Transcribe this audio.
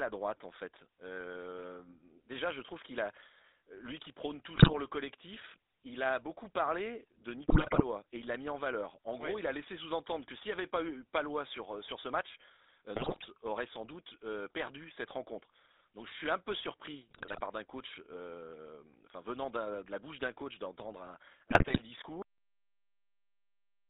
maladroites, en fait. Euh, déjà, je trouve qu'il a, lui qui prône toujours le collectif, il a beaucoup parlé de Nicolas Palois et il l'a mis en valeur. En gros, il a laissé sous-entendre que s'il n'y avait pas eu Palois euh, sur ce match, Nantes aurait sans doute perdu cette rencontre. Donc je suis un peu surpris de la part d'un coach, euh, enfin venant de la bouche d'un coach d'entendre un, tel discours.